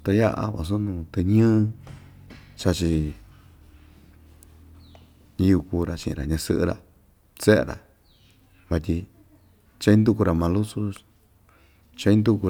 stayaꞌa vasu nuu tɨñɨ chachi ñiyɨvɨ kuu‑ra chiꞌi‑ra ñasɨꞌɨ‑ra seꞌe‑ra vatyi cha induku‑ra malusun cha induku‑ra